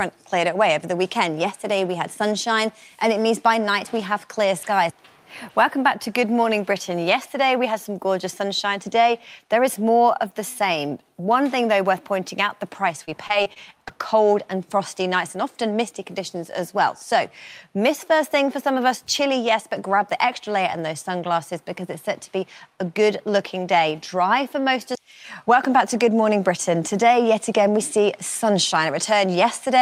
front cleared away over the weekend. Yesterday, we had sunshine, and it means by night we have clear skies. Welcome back to Good Morning Britain. Yesterday we had some gorgeous sunshine. Today there is more of the same. One thing, though, worth pointing out, the price we pay are cold and frosty nights and often misty conditions as well. So, miss first thing for some of us, chilly, yes, but grab the extra layer and those sunglasses because it's set to be a good-looking day. Dry for most Welcome back to Good Morning Britain. Today, yet again, we see sunshine. It returned yesterday.